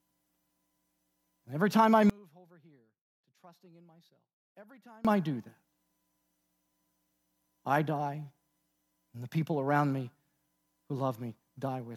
And every time I move over here to trusting in myself, every time I do that, I die and the people around me who love me die with